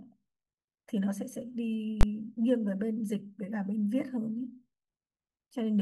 thì nó sẽ sẽ đi nghiêng về bên dịch với cả bên viết hơn ý. cho nên nếu